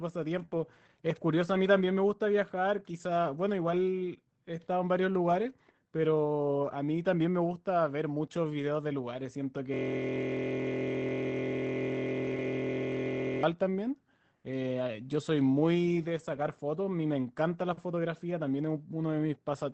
pasatiempo. Es curioso, a mí también me gusta viajar, quizá, bueno, igual he estado en varios lugares, pero a mí también me gusta ver muchos videos de lugares. Siento que también. Eh, yo soy muy de sacar fotos, a mí me encanta la fotografía, también es un- uno de mis